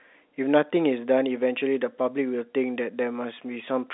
if nothing is done eventually the public will think that there must be some truth